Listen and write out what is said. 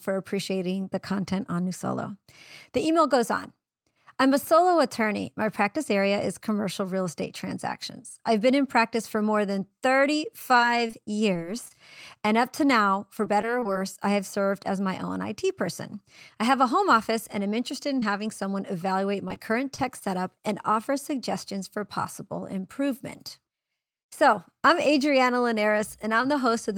for appreciating the content on New Solo. The email goes on. I'm a solo attorney. My practice area is commercial real estate transactions. I've been in practice for more than 35 years. And up to now, for better or worse, I have served as my own IT person. I have a home office and i am interested in having someone evaluate my current tech setup and offer suggestions for possible improvement. So, I'm Adriana Linares, and I'm the host of the